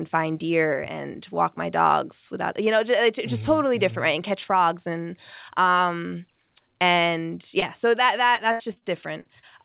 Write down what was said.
find deer and walk my dogs without you know just, just mm-hmm, totally mm-hmm. different right and catch frogs and um and yeah so that that that's just different